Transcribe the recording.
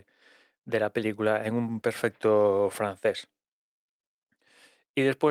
la película, en un perfecto francés. Y después